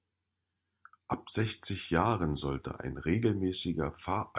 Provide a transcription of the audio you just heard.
Ab sechzig Jahren sollte ein regelmäßiger